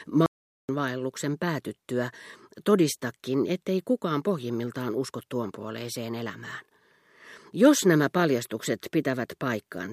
maallisen vaelluksen päätyttyä, todistakin, ettei kukaan pohjimmiltaan usko tuonpuoleiseen elämään? Jos nämä paljastukset pitävät paikkansa,